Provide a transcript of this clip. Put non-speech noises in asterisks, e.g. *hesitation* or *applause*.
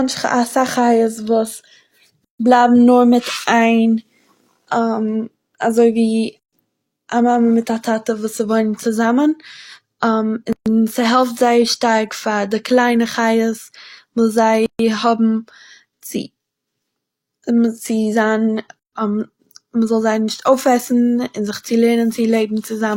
אסאך חיות וואס בלייבן נאר מיט איין *hesitation* אזוי ווי א מאמע מיט א טאטע וואס ס'וואוינען צוזאמען, - און ס'העלפט זייער שטארק פאר די קליינע חיות וואס זיי האבן צו *hesitation* צו זיין *hesitation* מ'זאל זיי נישט אויפעסן און זיך צו לערנען צו לעבן צוזאמען